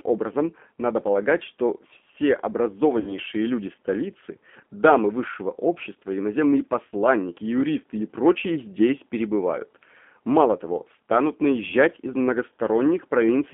образом, надо полагать, что все образованнейшие люди столицы, дамы высшего общества, иноземные посланники, юристы и прочие здесь перебывают. Мало того, станут наезжать из многосторонних провинций